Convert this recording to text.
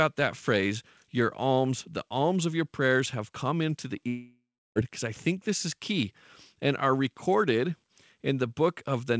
about that phrase your alms, the alms of your prayers have come into the because I think this is key, and are recorded in the book of the